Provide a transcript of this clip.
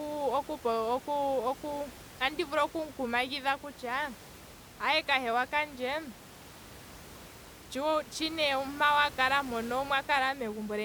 oku- oku- oku- oku- oku mukumagidha aye kahewa kandje, shi nee mpano megumbo